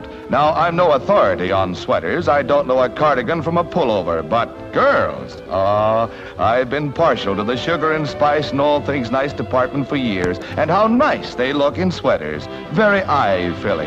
Now, I'm no authority on sweaters. I don't know a cardigan from a pullover, but girls, ah, uh, I've been partial to the sugar and spice and all things nice department for years, and how nice they look in sweaters. Very eye-filling,